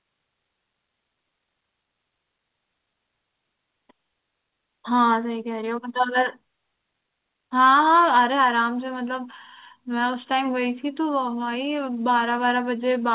हाँ सही कह रही हो मतलब अगर हाँ हाँ अरे आराम से मतलब मैं उस टाइम गई थी तो वही बारह बारह बजे